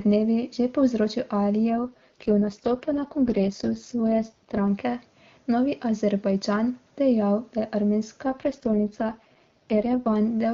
dnevi že povzročil Alijev, ki je v nastopu na kongresu svoje stranke Novi Azerbajdžan dejal, da je armenska prestolnica Erevan del